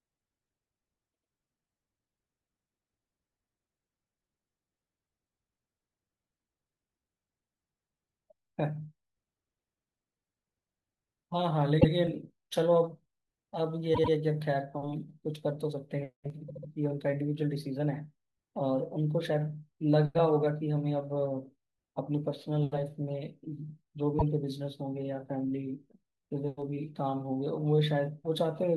है। हाँ हाँ लेकिन चलो अब अब ये है कि खैर हम कुछ कर तो सकते हैं कि ये उनका इंडिविजुअल डिसीजन है और उनको शायद लगा होगा कि हमें अब अपनी पर्सनल लाइफ में जो भी उनके बिजनेस होंगे या फैमिली के जो भी काम होंगे वो शायद वो चाहते हो